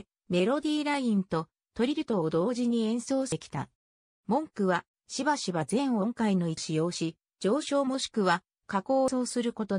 メロディーラインとトリルトを同時に演奏すできた。文句はしばしば全音階の一使用し、上昇もしくは下降音奏すること